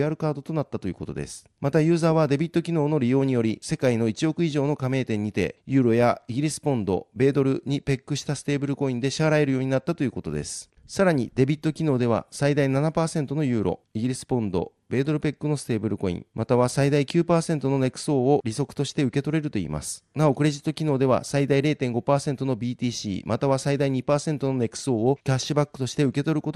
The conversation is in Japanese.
ュアルカードとなったということです。またユーザーはデビット機能の利用により、世界の1億以上の加盟店にて、ユーロやイギリスポンド、米ドルにペックしたステーブルコインで支払えるようになったということです。さらにデビット機能では最大7%のユーロ、イギリスポンド、米ドルペックのステーブルコイン、または最大9%のネクソーを利息として受け取れるといいます。なお、クレジット機能では最大0.5%の BTC、または最大2%のネクソーをキャッシュバックとして受け取るこ